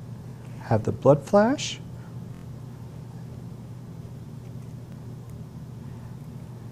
Have the blood flash.